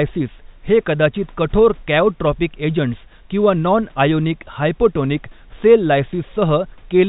lysis हे कदाचित कठोर कॅओट्रॉपिक एजंट्स किंवा नॉनआयोनिक हायपोटोनिक सेल लायसिससह केले